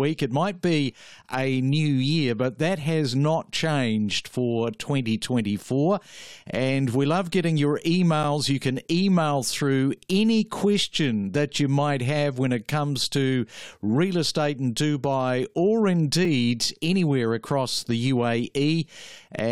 week. It might be a new year, but that has not changed for 2024. And we love getting your emails. You can email through any question that you might have when it comes to real estate in Dubai or indeed anywhere across the UAE.